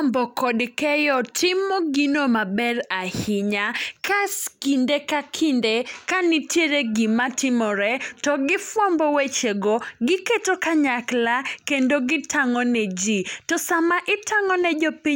fwambo kod keyo timo gino maber ahinya, kas kinde ka kinde ka nitiere gima timore to gifwambo weche go, giketo kanyakla kendo gitang'o ne ji. To sama itang'o ne jopiny